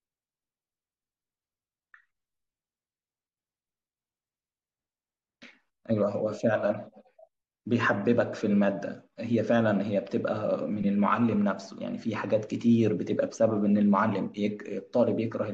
ايوه هو فعلا بيحببك في المادة هي فعلا هي بتبقى من المعلم نفسه يعني في حاجات كتير بتبقى بسبب إن المعلم يك... الطالب يكره